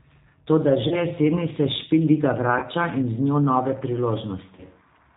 Toda že jeseni se Špil liga vrača in z njo nove priložnosti.